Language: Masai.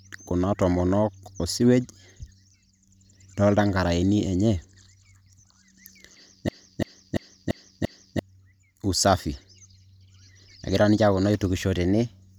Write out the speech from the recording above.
kuna tomonok osiwej o nkaraeni enye usafi. Egira aaitukisho tene